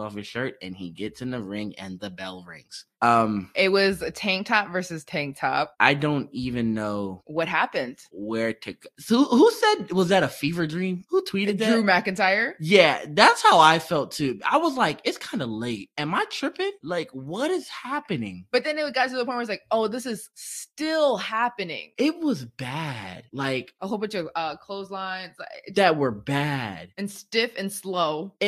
off his shirt, and he gets in the ring, and the bell rings. Um, it was tank top versus tank top. I don't even know what happened. Where to? Go. So who said was that a fever dream? Who tweeted Drew that? Drew McIntyre. Yeah, that's how I felt too. I was like, it's kind of late. Am I tripping? Like, what is happening? But then it got to the point where it's like, oh, this is still happening. It was bad. Like a whole bunch of uh, clotheslines like, that were bad and stiff and slow.